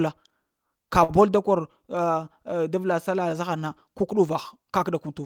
la kabuwal da kor t'a-a-a da vla sallah azahar na kukəda uvagh kakuɗa kun